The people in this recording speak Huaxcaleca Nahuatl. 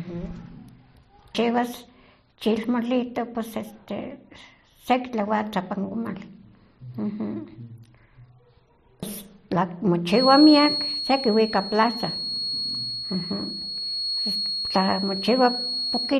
kchiwas chilmotito pues este sekitlewatza pan komal, tla mochiwa miak sekiwika plaza, tla mochiwa pokitos